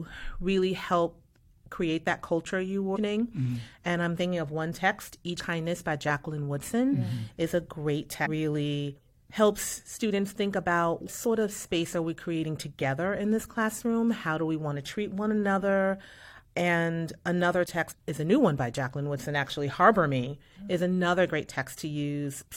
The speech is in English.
really help create that culture you were mentioning. Mm-hmm. And I'm thinking of one text, Each Kindness by Jacqueline Woodson, mm-hmm. is a great text really helps students think about sort of space are we creating together in this classroom? How do we want to treat one another? And another text is a new one by Jacqueline Woodson, actually, Harbor Me is another great text to use